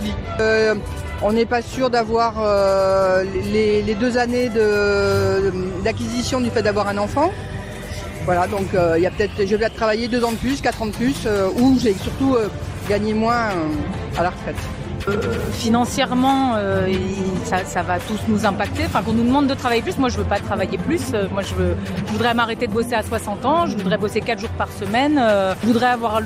vie. on n'est pas sûr d'avoir les, deux années d'acquisition du fait d'avoir un enfant. Voilà, donc euh, il y a peut-être, je vais travailler deux ans de plus, quatre ans de plus, euh, ou j'ai surtout euh, gagné moins à la retraite. financièrement, ça, va tous nous impacter. Enfin, qu'on nous demande de travailler plus, moi je veux pas travailler plus. moi je, voudrais m'arrêter de bosser à 60 ans, je voudrais bosser quatre jours par semaine, je voudrais avoir le